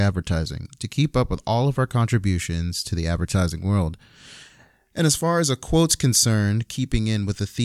Advertising to keep up with all of our contributions to the advertising world. And as far as a quote's concerned, keeping in with the theme